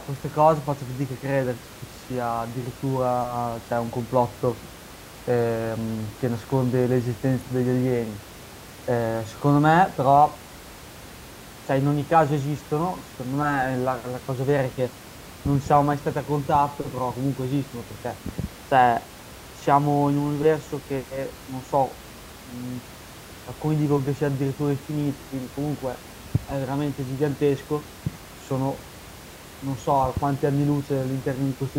queste cose faccio fatica a crederci che ci sia addirittura cioè, un complotto ehm, che nasconde l'esistenza degli alieni. Eh, secondo me, però cioè in ogni caso esistono, secondo me eh, la, la cosa vera è che non siamo mai stati a contatto, però comunque esistono perché cioè, siamo in un universo che non so, mh, alcuni dicono che sia addirittura infinito, quindi comunque è veramente gigantesco, ci sono non so a quanti anni luce all'interno di questo